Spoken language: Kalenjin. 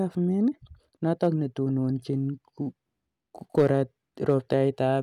kaonti kotononjin